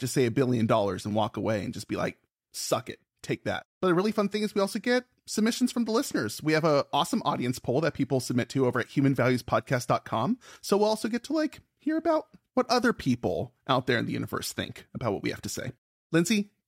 just say a billion dollars and walk away and just be like, "Suck it, take that." But a really fun thing is we also get submissions from the listeners. We have an awesome audience poll that people submit to over at humanvaluespodcast.com. So we'll also get to like hear about what other people out there in the universe think about what we have to say. Lindsay,